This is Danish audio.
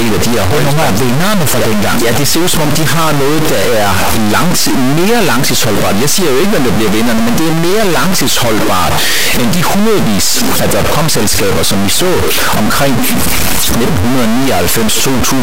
del af de her højdespringere... Det er nogle af vinderne fra ja, dengang. Ja, det ser ud som om, de har noget, der er langtid, mere langtidsholdbart. Jeg siger jo ikke, hvem der bliver vinderne, men det er mere langtidsholdbart end de hundredvis af com selskaber som vi så ja. omkring 1999-2000,